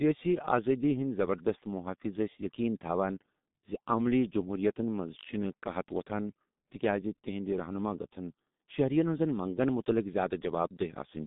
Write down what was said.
سیٲسی آزٲدی ہُند زبردست مُحٲفِظ سین یقین تھوان زِ عملی جمہوٗرِیتن منز چھِنہٕ قحط ووتھان تِكیازِ تِہندِ رہنما گژھن شہرِین ہنزن منگن مُتعلق زیادٕ جواب دہ آسٕنۍ ۔